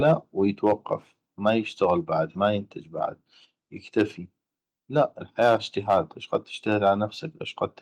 ويتوقف ما يشتغل بعد ما ينتج بعد يكتفي لا الحياه اجتهاد اشقد تجتهد على نفسك اشقد